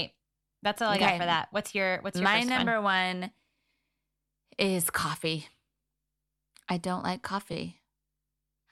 that's all I okay. got for that. What's your what's your my number one? one is coffee. I don't like coffee.